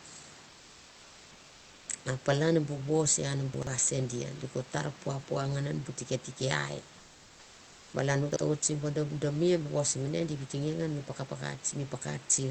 A palan bu vas an bu a se dia, di ko tar pua pua ngan an bu ti ke tike ai. Malan u ta oit na vadondome, mi vos mane di votongia ngan mi paka paka mi paka tsir,